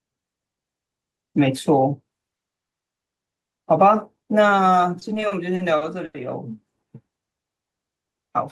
没错，好吧，那今天我们就先聊到这里哦。好，